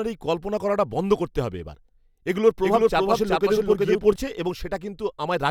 এই কল্পনা করাটা বন্ধ করতে হবে এবার। এগুলোর প্রভাব চারপাশের লোকদের ওপর গিয়ে পড়ছে এবং সেটা কিন্তু আমায়